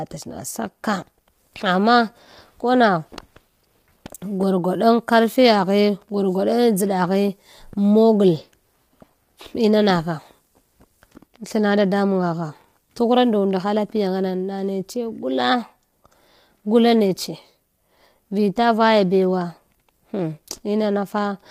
tach na saka amma kona gwar gwaɗon karfiya ghe gwargwaɗo ndʒaɗa ghe mogl inanagha thna dadamanga gha tsahra ndundha lapiya nghan na neche gula gula neche vita vaya bewa hm inana fa